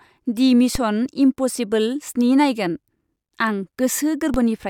दि mission impossible स्नि नायगोन, आं गोसो गोरबोनिफ्राय